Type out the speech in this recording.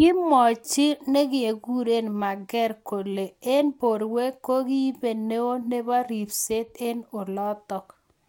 Kimwachi nekekure Merker kolu eng borwek kiibe neo nebo ribset eng olotok.